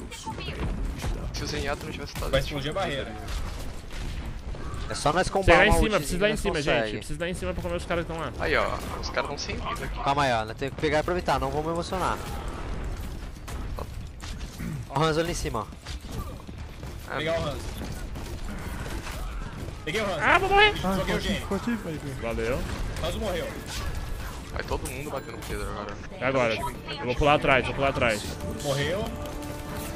Se o Zenyatta não tivesse estado. Vai explodir a barreira. É só nós combar em cima, precisa dar em cima, gente. Precisa dar em cima pra comer os caras que estão lá. Aí, ó. Os caras estão sem vida aqui. Calma aí, ó. Nós temos que pegar e aproveitar, não vamos emocionar. Ó o Hanzo ali em cima, ó. Ah, pegar o Hanzo. Peguei o Hans. Ah, vou morrer. Ah, Joguei o é Gene. Valeu. Mas morreu. Vai todo mundo batendo pedra agora. É agora. Eu vou pular atrás, vou pular atrás. Morreu.